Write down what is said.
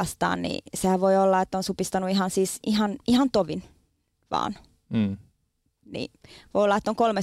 vastaan, niin sehän voi olla, että on supistanut ihan siis ihan, ihan tovin vaan. Hmm. Niin voi olla, että on kolme